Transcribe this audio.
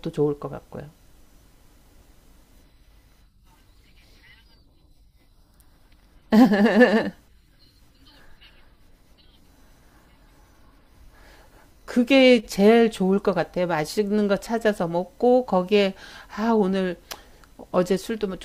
좋을 것 같고요. 그게 제일 좋을 것 같아요. 맛있는 거 찾아서 먹고 거기에 아 오늘 어제 술도 뭐